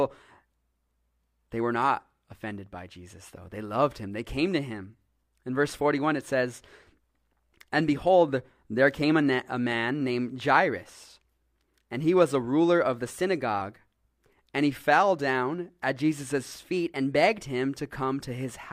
they were not offended by Jesus, though. They loved him, they came to him. In verse 41, it says, And behold, there came a, na- a man named Jairus, and he was a ruler of the synagogue, and he fell down at Jesus' feet and begged him to come to his